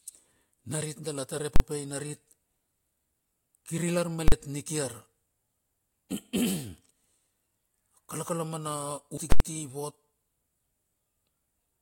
Narit dala tar repopei narit kir i lar malet nikiar kalakalamana urkiti kiti ivot